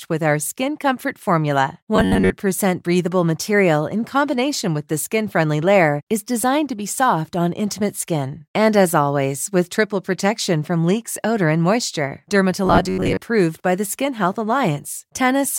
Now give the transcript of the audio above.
with our skin comfort formula. 100% breathable material in combination with the skin friendly layer is designed to be soft on intimate skin. And as always, with triple protection from leaks, odor, and moisture, dermatologically approved by the Skin Health Alliance. TENA